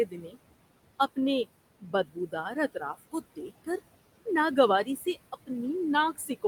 نے اپنے بدبودار اطراف کو دیکھ کر ناگواری سے اپنی ناک سکوڑ